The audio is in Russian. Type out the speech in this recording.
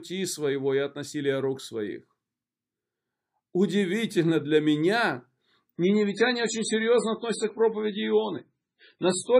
пути своего и от насилия рук своих. Удивительно для меня, ниневитяне очень серьезно относятся к проповеди Ионы. Настолько